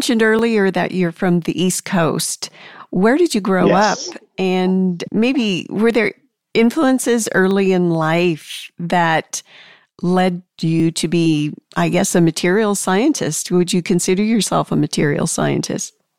mentioned earlier that you're from the East Coast. Where did you grow yes. up? And maybe were there influences early in life that led you to be, I guess, a material scientist? Would you consider yourself a material scientist?